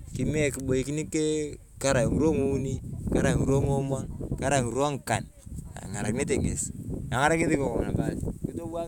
Kimie kibokin kerai ng’irwa ng’uni, kerai ng'irwa ng’umon, kerai ng'irwa ng’ikan, ing’arakinete ng'esi. Kitowaa